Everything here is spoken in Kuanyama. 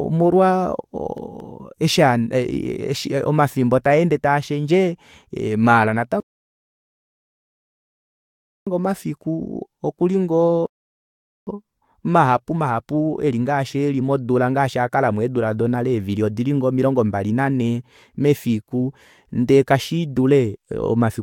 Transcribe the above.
omolwaa eshi handi eshi omafimbo taaende taashendje maala natango omafiku olkuli ngoo mahapu mahapu modula eli ngaashi eli modula ngaashi akalame eedula donale eevvili odili ngoo omilongo mbali nanhee mefiku ndee kashiidule